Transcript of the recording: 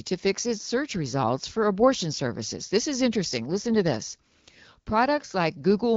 to fix its search results for abortion services. This is interesting. Listen to this. Products like Google